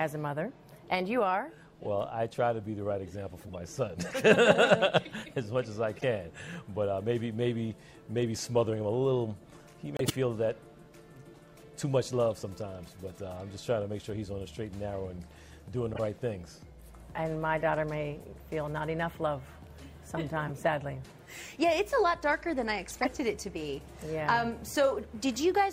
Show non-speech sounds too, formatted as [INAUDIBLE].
as a mother, and you are? Well, I try to be the right example for my son [LAUGHS] as much as I can, but uh, maybe, maybe, maybe smothering him a little he feel that too much love sometimes, but uh, I'm just trying to make sure he's on a straight and narrow and doing the right things. And my daughter may feel not enough love sometimes, [LAUGHS] sadly. Yeah, it's a lot darker than I expected it to be. Yeah. Um, so, did you guys